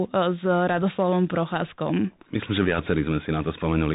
e, s Radoslavom Procházkom. Myslím, že viacerí sme si na to spomenuli.